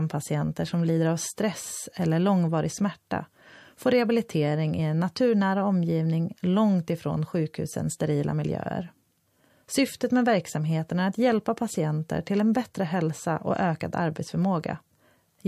patienter som lider av stress eller långvarig smärta få rehabilitering i en naturnära omgivning långt ifrån sjukhusens sterila miljöer. Syftet med verksamheten är att hjälpa patienter till en bättre hälsa och ökad arbetsförmåga